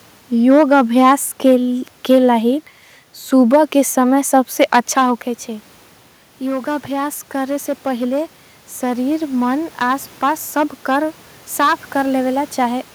योग अभ्यास के लाई सूबा के समय सबसे अच्छा होकेछे। योग अभ्यास करे से पहले सरीर मन आसपास सब कर। साफ कर लेवेला चाहेला